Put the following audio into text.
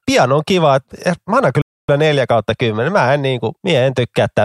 pian on kiva, että mä annan kyllä 4 kautta 10. Mä en, niin kuin, mie en tykkää